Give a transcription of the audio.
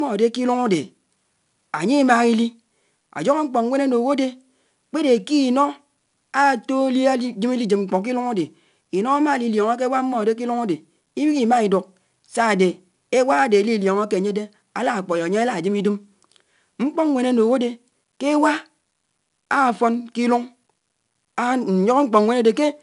mmódé kilùñ ádé ányímáhá ílí, ájóhó mkpó nwén ánùhó dé, kpéré kinó átòli álíjém ílíjém ílijíb mkpó kilùñ ádé, ínó ámáli líoñó kéwá mmòdé kilùñ ádé íwíhí ímá ídùk sádé éwádé lílióñóké ányédé álá kpói ányé álájém idòm, mkpó ñwén ánùhó dé kéwá áfón kilùñ ñjógó mkpó ñwén ádé ké